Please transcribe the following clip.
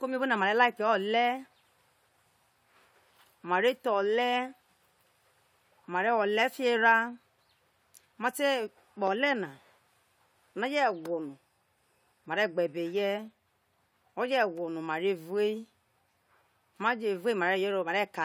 mina mare like ole mare tho ole mare wo ole fio era ma te kpo ole ma no oje gwono mare gbe ebe ye oje gwo no ma re rue ma je voe mare ka